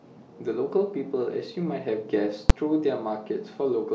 the local people as you might have guessed throw their markets for local